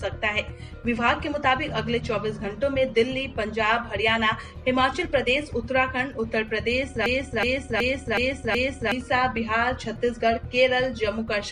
सकता है विभाग के मुताबिक अगले 24 घंटों में दिल्ली पंजाब हरियाणा हिमाचल प्रदेश उत्तराखंड उत्तर प्रदेश उड़ीसा बिहार छत्तीसगढ़ केरल जम्मू